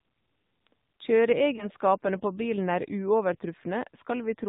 Kjøreegenskapene på bilen er uovertrufne, skal vi